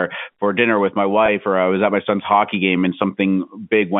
for dinner with my wife or i was at my son's hockey game and something big